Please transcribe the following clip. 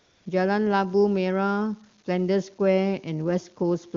Jalan Labu Merah Flanders Square and West Coast